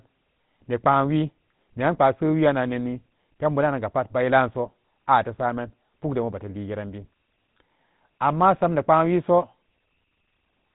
ne pbaan wii neran pbaa see weeyannanni penbudanangapat bu yelanso ate saman pukden bate ligeran bin amma asam ne bpaan wii so